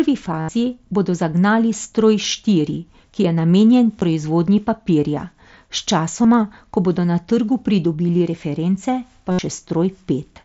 prvi fazi bodo zagnali stroj štiri, ki je namenjen proizvodnji papirja, sčasoma, ko bodo na trgu pridobili reference, pa še stroj pet.